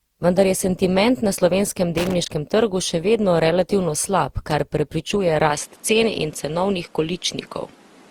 Vendar je sentiment na slovenskem delniškem trgu še vedno relativno slab, kar preprečuje rast cen in cenovnih količnikov.